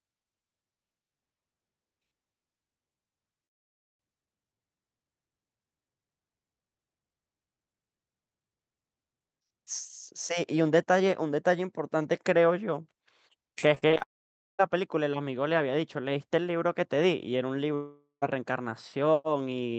S- Sí, y un detalle, un detalle importante creo yo Que es que al la película el amigo le había dicho, ¿leíste el libro que te di? Y era un libro reencarnación y,